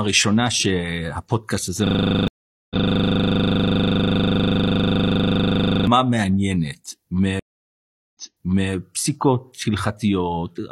הראשונה שהפודקאסט הזה דוגמה מעניינת מפסיקות הלכתיות,